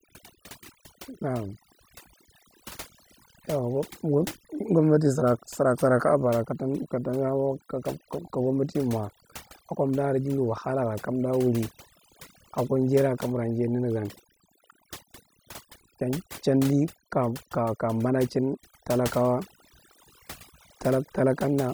gom- gom- gomnati sara sara sara kaya bara katam ka- tambiya hau ka- ka- ka gomnati mwa akwa amda? Aran jiri wahalara kamda wuri akwa njai ra kamura njai ndnagan. Chan chanji ka- ka- ka mbamachin talakawa tak- takalanna